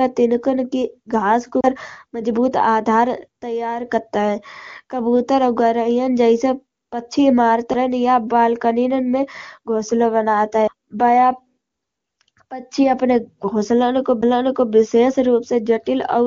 बे तिनकन की घास को कर मजबूत आधार तैयार करत है। कबूतर और गौरैया जैसे पक्षी इमारतें दरारन या बालकियाँ में घोंसलों बनात है। बा पक्षी अपने घोंसलों को विशेषरूप से जटिल और